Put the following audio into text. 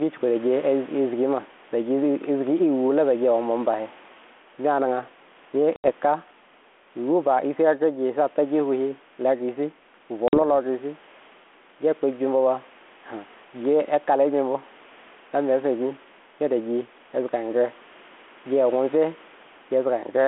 chuku da si e zgi ma ba gi zgi da gi zgi ewu ta ubin ba gi wo ma omba he, bmi naŋ bmi eka ewuba isi ghre si ta gi huhwin la ghre isi ovulo ghre isi gi kpo agbi mbo ba han gi ka lo bmi mbo nga me ven bmi, bmi dagi zga ghre gi eggon mrye gi zga ghre